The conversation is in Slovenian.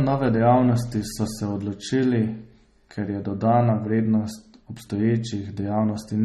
nove dejavnosti so se odločili, ker je dodana vrednost obstoječih dejavnosti